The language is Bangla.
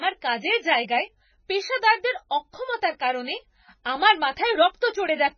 আমার কাজের জায়গায় পেশাদারদের অক্ষমতার কারণে আমার মাথায় রক্ত চড়ে যাচ্ছে!